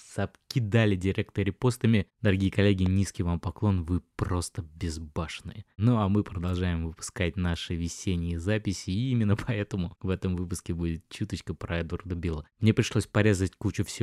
обкидали директы репостами. Дорогие коллеги, низкий вам поклон, вы просто безбашные. Ну а мы продолжаем выпускать наши весенние записи, и именно поэтому в этом выпуске будет чуточка про Эдварда Билла. Мне пришлось порезать кучу